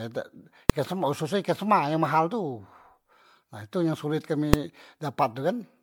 dak khusus e ikan sema yang mahal tu, nah itu yang kami sulit dapat tu kan